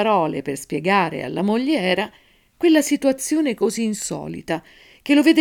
parole per spiegare alla moglie era quella situazione così insolita che lo